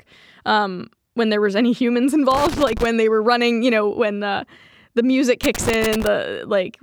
um, when there was any humans involved. Like when they were running, you know, when the the music kicks in, the like